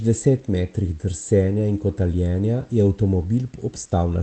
deset metrih drsenja in kotaljenja je avtomobil obstal na